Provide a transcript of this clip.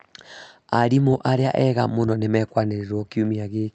Arimũ arĩa ega mũno nĩmekwanĩrĩrwo kiumia gĩkĩ